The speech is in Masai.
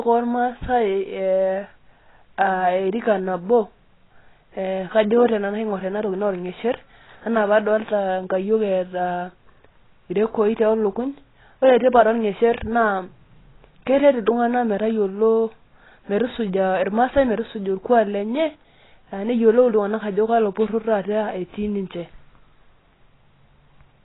oormaasae aa erika nabo ee kajo ore tenaingor ena toki naa orng'esher. enaa pee adoolta inkayiok eeta irekoi toolukuny. ore tipat orng'esher naa keret iltunganak metayiolo, metusuja irmaasae metusuja orkuaak lenye. neyiolou iltung'anak ajo kalo poror taate eetii ninche.